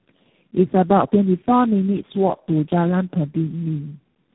it's about twenty four minutes walk to Jalan Pemimpin